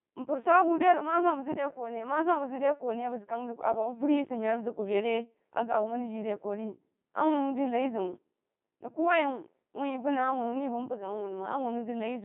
mpər so ma huu dei rig ma de abəg zag de ku one bəg abo avəri asid men a bəg kag za dai ku bei rí agabah man rig jeí de ku ri awuru di noí zeun ku wai wah bəg na awuru rí bəg mpər zeun awunu məng awuru de nai